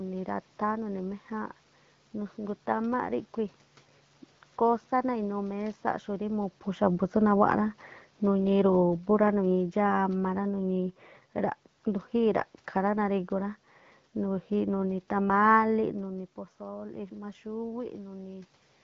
nuni̱rathááꞌ nini̱ méjáánꞌ, nusgutamáꞌ kósá náa̱ inuu mésáꞌxu̱ꞌ rí mu̱phu̱ xa̱bu̱ rsú nawáꞌ rá, nuñii̱ ru̱bú rá, nuñii̱ dxáma rá, nuñii̱ ra̱ꞌ ndujíi̱ ra̱ꞌkha̱ rá nari̱gu rá, nuni̱ tamálí, nuni̱ posólí jmaxúwíꞌ, nuni̱i̱